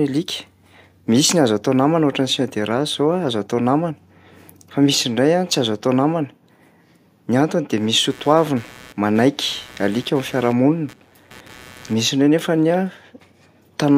alika misy ny azo atao namana ohatran'ny chien de race zao a, azo atao namana. Fa misy indray a tsy azo atao namana ny antony de misy soatoavina manaiky alika eo amin' ny fiarahamonina misy indray nefany a